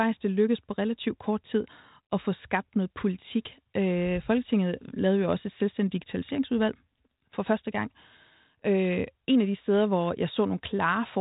faktisk, det lykkedes på relativt kort tid at få skabt noget politik. Øh, Folketinget lavede jo også et selvstændigt digitaliseringsudvalg for første gang. Øh, en af de steder, hvor jeg så nogle klare